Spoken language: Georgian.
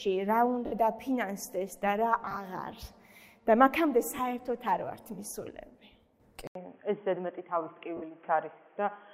რა უნდა დაფინანსდეს და რა აღარ და მაგამდე საერთოდ არ ვართ მისულები. კი, ეს ზედმეტი თავის ტკივილიც არის და